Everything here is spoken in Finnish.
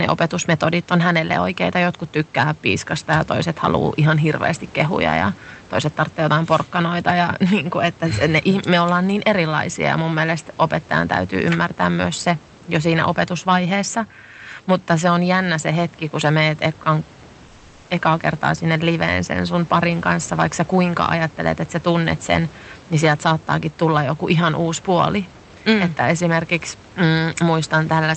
ne opetusmetodit on hänelle oikeita. Jotkut tykkää piiskasta ja toiset haluaa ihan hirveästi kehuja ja toiset tarvitsee jotain porkkanoita. Ja niin kuin, että ne, me ollaan niin erilaisia ja mun mielestä opettajan täytyy ymmärtää myös se jo siinä opetusvaiheessa. Mutta se on jännä se hetki, kun sä meet ekan ekaa kertaa sinne liveen sen sun parin kanssa, vaikka sä kuinka ajattelet, että sä tunnet sen, niin sieltä saattaakin tulla joku ihan uusi puoli, Mm. Että esimerkiksi mm, muistan